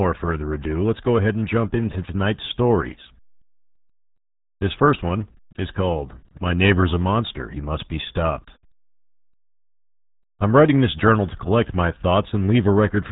more further ado, let's go ahead and jump into tonight's stories. This first one is called My Neighbor's a Monster, He Must Be Stopped. I'm writing this journal to collect my thoughts and leave a record for